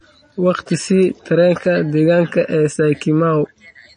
waqti i sii tareenka deegaanka ee syokimau